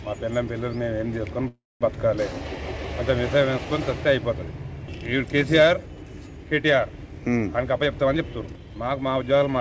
మా పిల్లం పిల్లలు మేము ఏం చేసుకొని బతకాలి అంత వ్యవసాయం వేసుకొని సస్తే అయిపోతుంది ఈ కేసీఆర్ కేటీఆర్ ఆయనకి అప్ప చెప్తామని చెప్తారు మాకు మా ఉద్యోగాలు